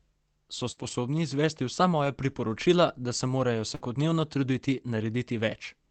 So sposobni izvesti vsa moja priporočila, da se morajo vsakodnevno truditi narediti več?